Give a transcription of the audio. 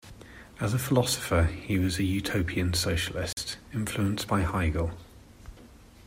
As a philosopher he was an utopian socialist, influenced by Hegel.